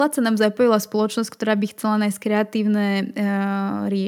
sa nám zapojila spoločnosť, ktorá by chcela nájsť kreatívne e,